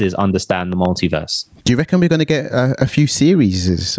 understand the multiverse. Do you reckon we're going to get a, a few series